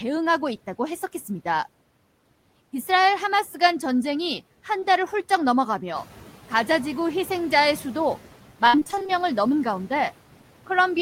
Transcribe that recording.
대응하고 있다고 해석했습니다. 이스라엘 하마스 간 전쟁이 한 달을 훌쩍 넘어가며 가자지구 희생자의 수도 1 1명을 넘은 가운데 컬럼비아와